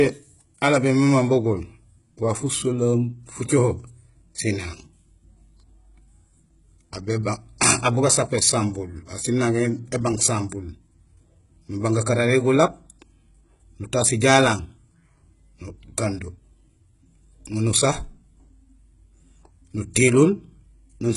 alobé mama bugool, waaf usolohoom facoho: sinaaŋ. Aw bu gasapin sambul; asiil nagé ébang sambul, nubang gakararihi gulaab, nutaas jalang nukando, miin usa, nutilul non